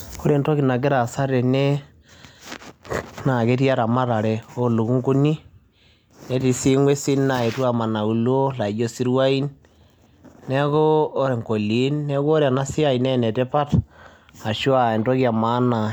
Ore entoki nagira aasa tene naa ketii eramatare olukunkuni, netii si ng'uesin naetuo aman auluo naijo siruain, neeku onkoiliin, neeku ore enasiai nenetipat ashua entoki emaana